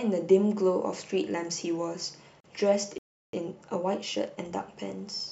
in the dim glow of street lamps he was dressed in a white shirt and dark pants